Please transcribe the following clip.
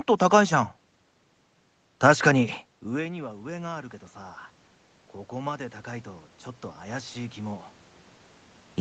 っと高いじゃん。確かに、上には上があるけどさ、ここまで高いとちょっと怪しい気も。い